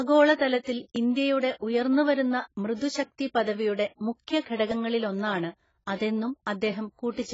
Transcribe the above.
ആഗോളതലത്തില്‍ ഇന്ത്യയുടെ ഉയര്‍ന്നുവരുന്ന മൃദുശക്തിപദവിയുടെ മുഖ്യഘടകളിലൊന്നാണ് അതെന്നും അദ്ദേഹം കൂട്ടിച്ചേര്‍ത്തു.